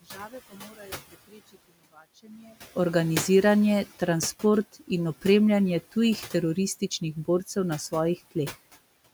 Države pa morajo preprečiti novačenje, organiziranje, transport in opremljanje tujih terorističnih borcev na svojih tleh.